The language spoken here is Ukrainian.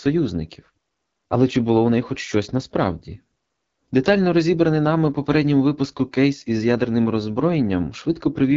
союзників. Але чи було у неї хоч щось насправді? Детально розібраний нами попередньому випуску кейс із ядерним роззброєнням швидко привів